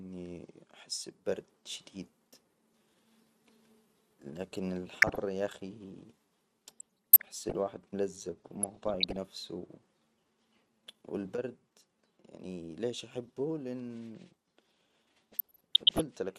اني احس ببرد شديد. لكن الحر ياأخى، أحس الواحد ملزق، وماهو طايج نفسه، والبرد يعني ليش أحبه؟ لأن جلت لك